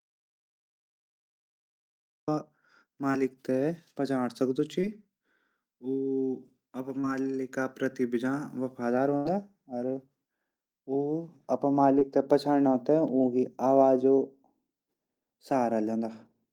मालिक थै पछाण सकद च उ मालिक प्रति बिजां वफादार हूदूं। उ अपड मालिक थै पछाण उंकी आवाज सहारा लेंदा।